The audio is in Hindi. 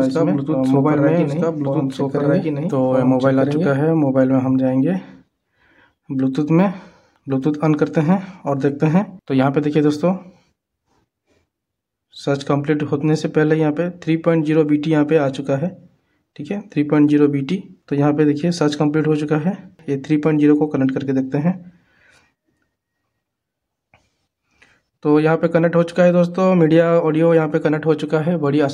इसमें मोबाइल में इसका ब्लूटूथ शो कर रहा है कि नहीं वो हम चेक करेंगे तो मोबाइल आ चुका है मोबाइल में हम जाएंगे ब्लूटूथ में ब्लूटूथ ऑन करते हैं और देखते हैं तो यहाँ पे देखिए दोस्तों सर्च कंप्लीट होने से पहले यहाँ पे 3.0 पॉइंट जीरो बी टी यहाँ पे आ चुका है ठीक है 3.0 पॉइंट जीरो बी टी तो यहाँ पे देखिए सर्च कंप्लीट हो चुका है ये 3.0 को कनेक्ट करके देखते हैं तो यहाँ पे कनेक्ट हो चुका है दोस्तों मीडिया ऑडियो यहाँ पे कनेक्ट हो चुका है बड़ी